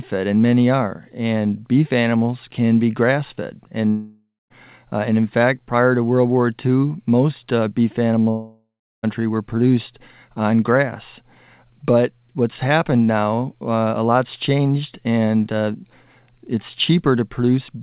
fed, and many are. And beef animals can be grass fed, and Uh, and in fact, prior to World War II, most uh, beef animals country were produced on grass. But what's happened now, uh, a lot's changed, and uh, it's cheaper to produce